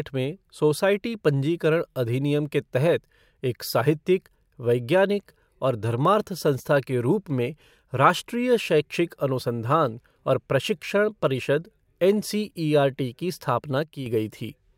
में सोसायटी पंजीकरण अधिनियम के तहत एक साहित्यिक, वैज्ञानिक और धर्मार्थ संस्था के रूप में राष्ट्रीय शैक्षिक अनुसंधान और प्रशिक्षण परिषद N C E R T की स्थापना की गई थी।